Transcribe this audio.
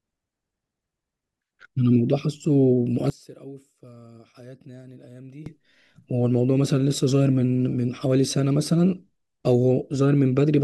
انا الموضوع حاسه مؤثر قوي في آه، حياتنا يعني الايام دي هو الموضوع مثلا لسه ظاهر من من حوالي سنه مثلا او ظاهر من بدري